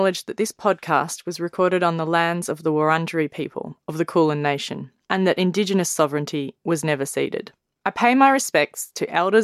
acknowledge that this podcast was recorded on the lands of the Wurundjeri people of the Kulin Nation and that Indigenous sovereignty was never ceded. I pay my respects to elders